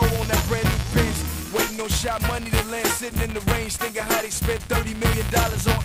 on that brand new Benz. Waiting on shot money to land, sitting in the range, thinking how they spent 30 million dollars on